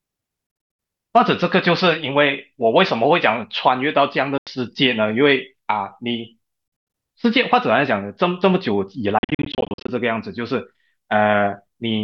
或者这个就是因为我为什么会讲穿越到这样的世界呢？因为啊，你世界或者来讲，这么这么久以来运作都是这个样子，就是呃，你